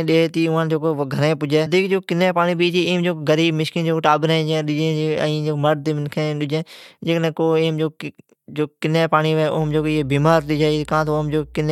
جکو غریب مسکین ھی اون خران پانڑی نا پیی اون خراب کنی پانڑی یامین بیمار ھنی لائی چھے ، اون